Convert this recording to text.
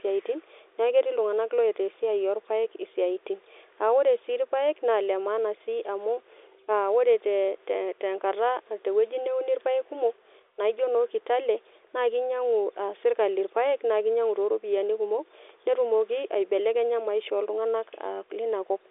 isiatin, neeku ketii iltunganak oitaa esiai oorpaek isiatin. Naa wore sii irpaek naa Ile maana sii amu wore tenkata tewoji neuni irpaek kumok naa ijo noo Kitale, naa kinyiangu serkali irpaek naa kinyiangu tooropiyiani kumok, netumoki aibelekenya maisha oltunganak liniakop.